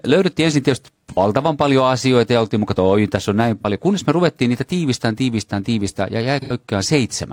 löydettiin ensin tietysti valtavan paljon asioita ja oltiin mukaan, että oi tässä on näin paljon, kunnes me ruvettiin niitä tiivistään, tiivistään, tiivistään ja jäi kaikkiaan seitsemän.